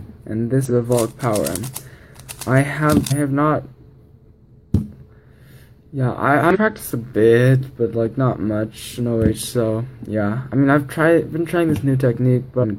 and this a Valk Power M. I have, have not, yeah, I, practiced a bit, but like not much, no age, so yeah. I mean, I've tried, been trying this new technique, been